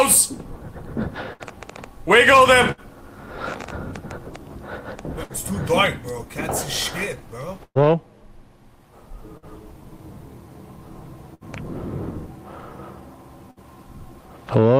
toes! Wiggle them! Bro, it's too dark, bro. Can't see shit, bro. Hello? Hello?